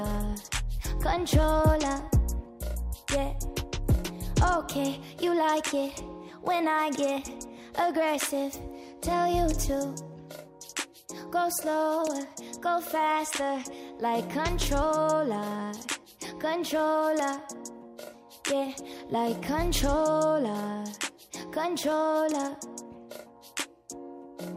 controlla, yeah. Okay, you like it when I get aggressive. Tell you to go slower, go faster, like controlla, controlla, yeah, like controlla, controlla.